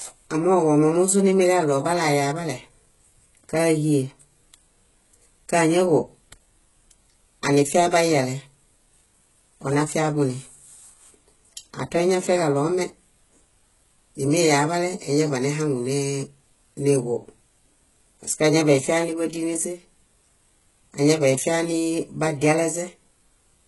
Amooġo momuzunimiġaɭo balayaḃale, káġie. Káñaġo, anifiaḃaiyale onafiaḃuni. Atoiñafiaġaɭo ome źimiyaḃale, eñaḃanehaŋu nee- néġo paske añaḃaifia níḃadineźe, añaḃaifianii badialeźe,